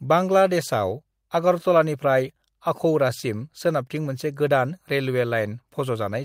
बांग्लादेशआव आगरतलानिफ्राय अखौरासिम सोनाबथिं मोनसे गोदान रेलवे लाइन फज'जानाय